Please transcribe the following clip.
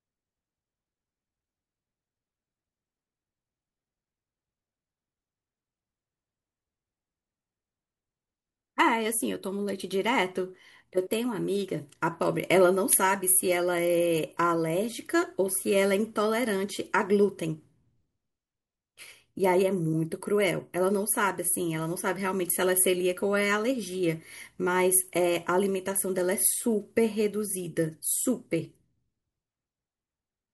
Ah, é assim, eu tomo leite direto. Eu tenho uma amiga, a pobre, ela não sabe se ela é alérgica ou se ela é intolerante a glúten. E aí é muito cruel. Ela não sabe, assim, ela não sabe realmente se ela é celíaca ou é alergia. Mas é, a alimentação dela é super reduzida. Super.